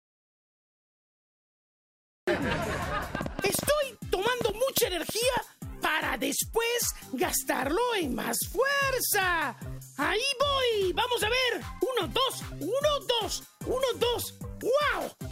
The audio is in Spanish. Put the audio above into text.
Estoy tomando mucha energía para después gastarlo en más fuerza. Ahí voy. Vamos a ver. Uno, dos, uno, dos, uno, dos. ¡Wow!